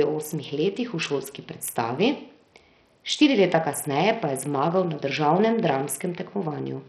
osmih letih v šolski predstavi, štiri leta kasneje pa je zmagal na državnem dramskem tekmovanju.